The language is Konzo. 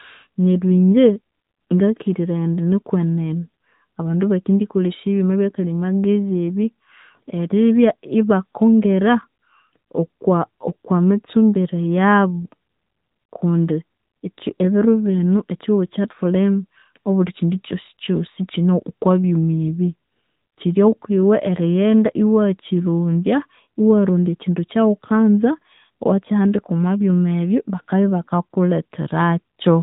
Neryo inje ngakiriraya indi nikwenene abandu ibakendibya ibakakolesya ebyuma byakalimagezi ebi eribya ibakongera okwa okwamitsumbire yabu kundi eki- ebiro binu, ekyihugho ekyathulimu obulikyindu kyosikyosi kyine okwabyuma ebi. Kyiri okwiwe erighenda iwayakyirondya, iwayarondya ekyindu ekyaghukanza, iwakyihandika omwabyuma ebyo bakabya ibakakuletherakyu.